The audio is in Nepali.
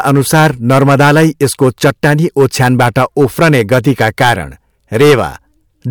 अनुसार नर्मदालाई यसको चट्टानी ओछ्यानबाट उफ्रने गतिका कारण रेवा,